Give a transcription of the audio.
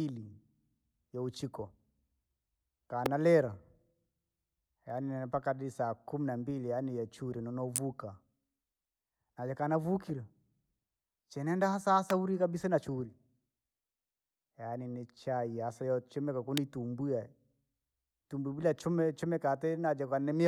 mbili, yauchiko, kanalire, yaani nempaka saa kumi nambili yaani yachuri nonovuka. Alikanavukire, cheneenda hasa hasa uri kabisa nachuri, yaani nichai yasichumika kuni itumbwi yee, itumbwi bila chumi chimika ati naja kwa nimihogo